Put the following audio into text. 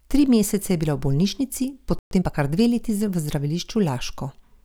Tri mesece je bila v bolnišnici, potem pa kar dve leti v zdravilišču Laško.